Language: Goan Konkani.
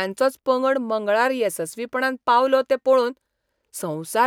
बायलांचोच पंगड मंगळार येसस्वीपणान पावलो तें पळोवन संवसार